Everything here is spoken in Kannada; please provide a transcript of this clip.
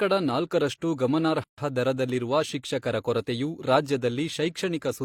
ನಾಲ್ಕರಷ್ಟು ಗಮನಾರ್ಹ ದರದಲ್ಲಿರುವ ಶಿಕ್ಷಕರ ಕೊರತೆಯು ರಾಜ್ಯದಲ್ಲಿ ಶೈಕ್ಷಣಿಕ